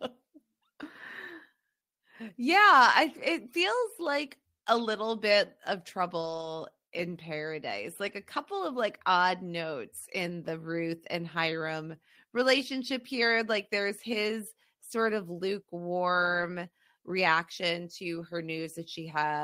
Yeah, I, it feels like a little bit of trouble in paradise like a couple of like odd notes in the ruth and hiram relationship here like there's his sort of lukewarm reaction to her news that she has